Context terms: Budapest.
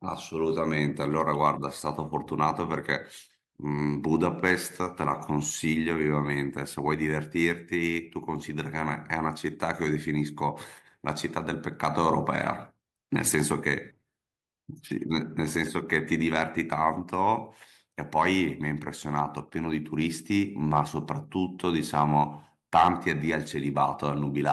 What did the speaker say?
Assolutamente, allora guarda, è stato fortunato perché mh, Budapest te la consiglio vivamente, se vuoi divertirti, tu considera che è una è una città che io definisco la città del peccato europea, nel senso che, sì, ne- nel senso che ti diverti tanto e poi mi ha impressionato, pieno di turisti, ma soprattutto diciamo tanti addio al celibato e al